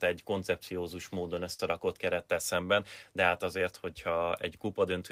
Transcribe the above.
egy koncepciózus módon összerakott kerettel szemben, de hát azért, hogyha egy kupadöntőre